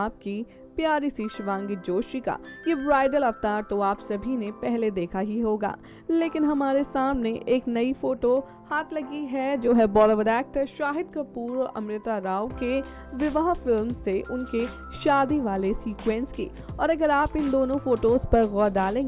आपकी प्यारी सी शिवांगी जोशी का ये ब्राइडल अवतार तो आप सभी ने पहले देखा ही होगा लेकिन हमारे सामने एक नई फोटो हाथ लगी है जो है बॉलीवुड एक्टर शाहिद कपूर और अमृता राव के विवाह फिल्म से उनके शादी वाले सीक्वेंस की और अगर आप इन दोनों फोटोज पर गौर डालेंगे